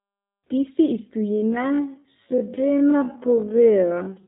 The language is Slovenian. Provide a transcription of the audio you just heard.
Tisti iz tujine se prej napovejo,